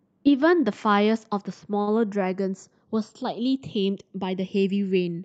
even the fires of the smaller dragons were slightly tamed by the heavy rain